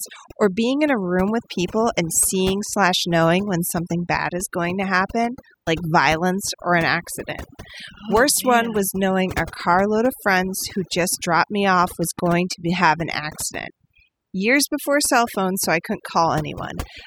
or being in a room with people and seeing slash knowing when something bad is going to happen, like violence or an accident. Oh, Worst man. one was knowing a carload of friends who just dropped me off was going to be, have an accident years before cell phones, so I couldn't call anyone.